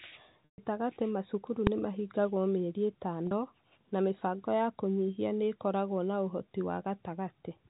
Gĩtagatĩ- macukuru nĩ mahingagwo mĩeri ĩtano, na mĩbango ya kũnyihia nĩ ĩkoragwo na ũhoti wa gatagatĩ..